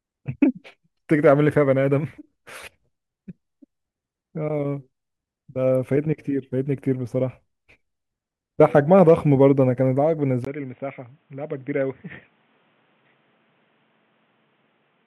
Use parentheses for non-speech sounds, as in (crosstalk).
تيجي تعمل لي فيها بني ادم (laughs) اه ده فايتني كتير فايتني كتير بصراحة ده حجمها ضخم برضه انا كان العائق بالنسبة لي المساحة لعبة كبيرة قوي (laughs)